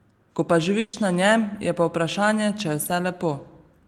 Ko pa živiš na njem, je pa vprašanje, če je vse lepo.